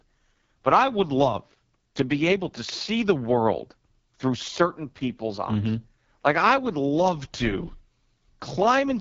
but I would love to be able to see the world through certain people's eyes. Mm-hmm. Like, I would love to climb into